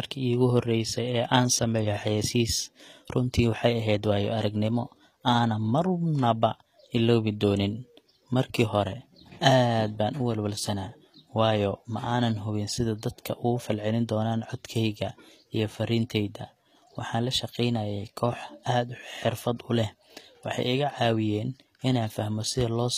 markii iigu horreysay ee aan sameeyo xayaysiis. Runtii waxay ahayd waayo aragnimo aanan marnaba iloobi doonin. Markii hore aad baan u walwalsanaa, waayo ma aanan hubin sida dadku uga falcelin doonaan codkayga iyo fariintayda. Waxaan la shaqeynayay koox aad xirfad leh, waxay iga caawiyeen inaan fahmo sida loo